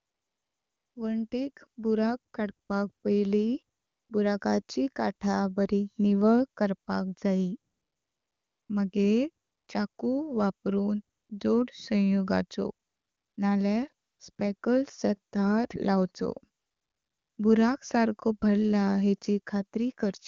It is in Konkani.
वांटिक बुराक कडपाक पायली बुराकाची कथा बरी निवळ करपाक जाय मगे चाकू वापरुन जोड संयोगाचो नाळ्या स्पैकल्स चे थर लावचे। बुराक सर्को भरला हेचि खात्री करचि।